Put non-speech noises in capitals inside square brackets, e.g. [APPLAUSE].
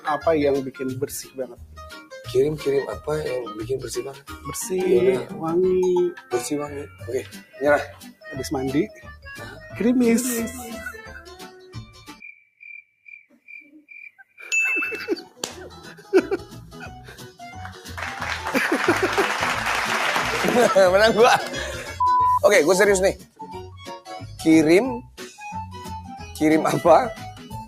apa yang bikin bersih banget? kirim-kirim apa yang bikin bersih banget? Bersih, Yaudah. Iya. wangi. Bersih, wangi. Oke, nyerah. Habis mandi, krimis. [LAUGHS] Menang gua. Oke, okay, gue serius nih. Kirim, kirim apa